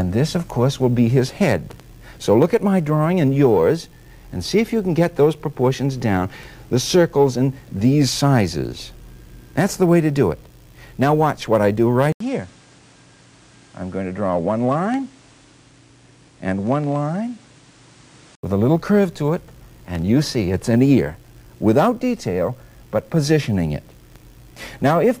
and this, of course, will be his head. So look at my drawing and yours and see if you can get those proportions down, the circles in these sizes. That's the way to do it. Now watch what I do right here. I'm going to draw one line and one line with a little curve to it, and you see it's an ear without detail, but positioning it. Now, if